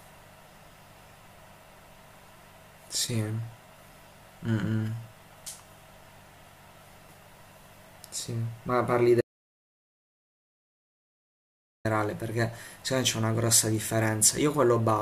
Sì. Mm, mm. Sì, ma parli generale? Perché secondo me c'è una grossa differenza. Io quello